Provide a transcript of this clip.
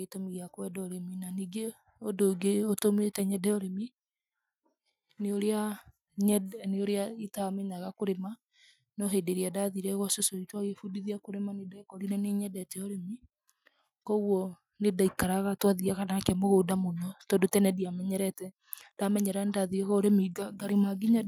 gĩtũmi gĩa kwenda ũrĩmi na ningĩ ũndũ ũngĩ ũtũmĩte nyende ũrĩmi nĩ ũrĩa itamenyaga kũrĩma, no hĩndĩ ĩrĩa ndathire gwa cũcũ witũ agĩbundithia kũrĩma, nĩndekorire nĩnyendete ũrĩmi. Koguo nĩ ndaikaraga twathiaga nake mũgũnda mũno, tondũ tene ndiamenyerete, ndamenyera nĩndathiaga ũrĩmi ngarĩma nginya